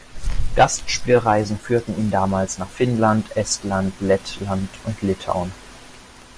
Gastspielreisen führten ihn damals nach Finnland, Estland, Lettland und Litauen.